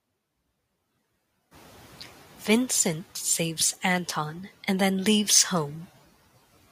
Vincent saves Anton and then leaves home.